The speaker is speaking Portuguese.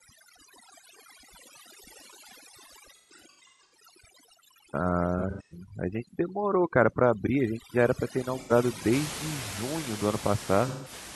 Ah, sim. A gente demorou, cara, pra abrir. A gente já era pra ter inaugurado desde junho do ano passado.